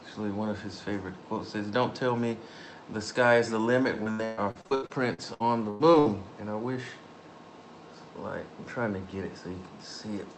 actually one of his favorite quotes, says, don't tell me the sky is the limit when there are footprints on the moon. And I wish, like, I'm trying to get it so you can see it,